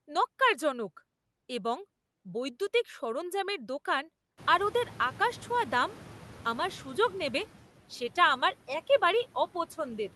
ন্যক্কারজনক, এবং বৈদ্যুতিক সরঞ্জামের দোকান আর ওদের আকাশছোঁয়া দাম আমার সুযোগ নেবে সেটা আমার একেবারেই অপছন্দের।